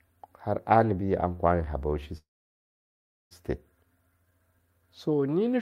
har anabi ya an kwan enha Bauchi State, so nyi ni